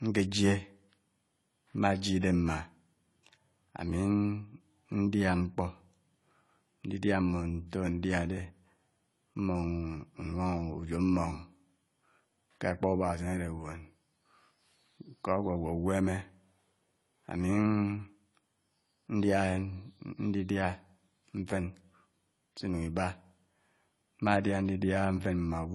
nké jiè ma jiè idèm mmá ámi ndiá mkpò ndidiá ámbòhò ntò ndiá dé mbó nwòng ujò mmóng ké ákpá u àhàsèn ádè duòn, nkò ágwógwó ugwèmè ámi ndiá ndidiá mfén si nung ibà, mmá ndiá ndidiá mfèn má